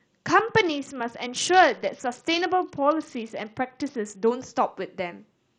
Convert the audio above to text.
companies must ensure that sustainable policies and practices don't stop with them